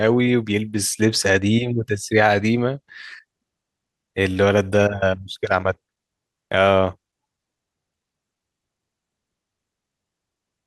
قوي وبيلبس لبس قديم وتسريحة قديمة إيه الولد ده مشكلة عامة اه